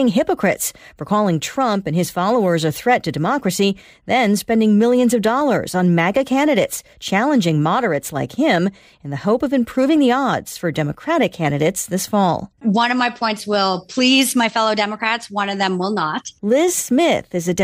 hypocrites for calling Trump and his followers a threat to democracy, then spending millions of dollars on MAGA candidates, challenging moderates like him in the hope of improving the odds for Democratic candidates this fall. One of my points will please my fellow Democrats, one of them will not. Liz Liz Smith is a